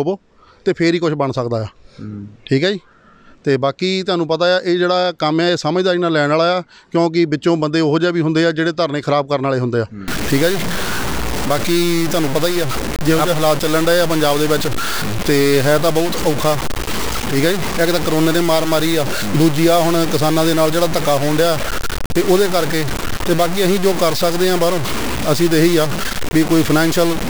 ਹੋਵੋ ਤੇ ਫੇਰ ਹੀ ਕੁਝ ਬਣ ਸਕਦਾ ਆ ਠੀਕ ਹੈ ਜੀ ਤੇ ਬਾਕੀ ਤੁਹਾਨੂੰ ਪਤਾ ਆ ਇਹ ਜਿਹੜਾ ਕੰਮ ਹੈ ਇਹ ਸਮਝਦਾਰੀ ਨਾਲ ਲੈਣ ਵਾਲਾ ਆ ਕਿਉਂਕਿ ਵਿੱਚੋਂ ਬੰਦੇ ਉਹੋ ਜਿਹੇ ਵੀ ਹੁੰਦੇ ਆ ਜਿਹੜੇ ਧਰਨੇ ਖਰਾਬ ਕਰਨ ਵਾਲੇ ਹੁੰਦੇ ਆ ਠੀਕ ਆ ਜੀ ਬਾਕੀ ਤੁਹਾਨੂੰ ਪਤਾ ਹੀ ਆ ਜਿਹੋ ਜਿਹੇ ਹਾਲਾਤ ਚੱਲਣ ਰਹੇ ਆ ਪੰਜਾਬ ਦੇ ਵਿੱਚ ਤੇ ਹੈ ਤਾਂ ਬਹੁਤ ਔਖਾ ਠੀਕ ਆ ਜੀ ਇੱਕ ਤਾਂ ਕਰੋਨੇ ਨੇ ਮਾਰ ਮਾਰੀ ਆ ਦੂਜੀ ਆ ਹੁਣ ਕਿਸਾਨਾਂ ਦੇ ਨਾਲ ਜਿਹੜਾ ਧੱਕਾ ਹੋਣ ਡਿਆ ਤੇ ਉਹਦੇ ਕਰਕੇ ਤੇ ਬਾਕੀ ਅਸੀਂ ਜੋ ਕਰ ਸਕਦੇ ਆ ਬਾਹਰੋਂ ਅਸੀਂ ਤੇ ਇਹੀ ਆ ਵੀ ਕੋਈ ਫਾਈਨੈਂਸ਼ੀਅਲ